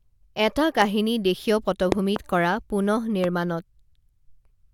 এটা কাহিনী দেশীয় পটভূমিত কৰা পুনঃনিৰ্মাণত